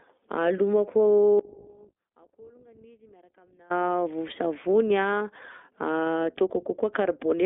:alomako akao alongany izy miaraka amina vovon-tsavony, ataoko akao koà karibonetra